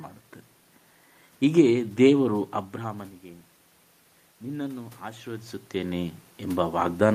ಮಾಡುತ್ತದೆ ಹೀಗೆ ದೇವರು ಅಬ್ರಾಹ್ಮನಿಗೆ ನಿನ್ನನ್ನು ಆಶೀರ್ವದಿಸುತ್ತೇನೆ ಎಂಬ ವಾಗ್ದಾನವನ್ನು